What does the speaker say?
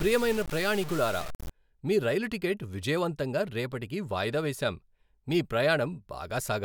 ప్రియమైన ప్రయాణీకులారా, మీ రైలు టికెట్ విజయవంతంగా రేపటికి వాయిదా వేశాం. మీ ప్రయాణం బాగా సాగాలి!